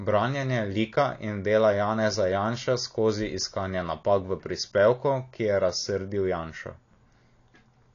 Branjenje lika in dela Janeza Janše skozi iskanje napak v prispevku, ki je razsrdil Janšo.